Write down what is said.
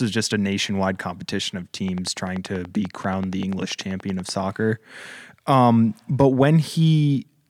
was just a nationwide competition of teams trying to be crowned the English champion of soccer. Um, but when he